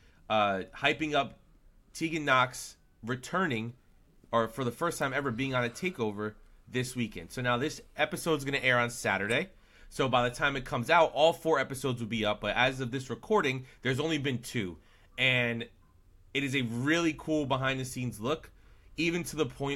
uh, hyping up Tegan Nox returning, or for the first time ever being on a takeover this weekend. So now this episode is going to air on Saturday. So by the time it comes out, all four episodes will be up. But as of this recording, there's only been two, and it is a really cool behind the scenes look, even to the point